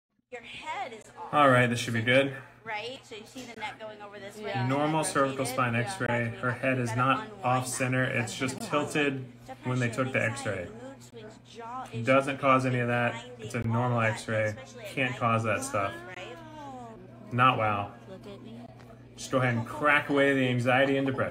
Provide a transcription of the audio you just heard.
your head is off. All right, this should be good. Right? So you see the neck going over this yeah. way. Normal cervical spine x-ray. Her head is not off center. It's just tilted when they took the x-ray. Doesn't cause any of that. It's a normal x-ray. Can't cause that stuff. Not wow. Just go ahead and crack away the anxiety and